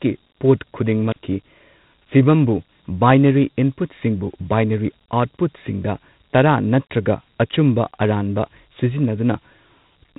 ꯄꯣꯠ ꯈꯨꯗꯤꯡꯃꯛꯀꯤ ꯐꯤꯚꯝꯕꯨ ꯕꯥꯢꯅꯔꯤ ꯏꯟꯄꯨꯠꯁꯤꯡꯕꯨ ꯕꯩꯅꯥꯔꯤ ꯑꯥꯎꯠꯄꯨꯠꯁꯤꯡꯗ ꯇꯔꯥ ꯅꯠꯇ꯭ꯔꯒ ꯑꯆꯨꯝꯕ ꯑꯔꯥꯟꯕ ꯁꯤꯖꯤꯟꯅꯗꯨꯅ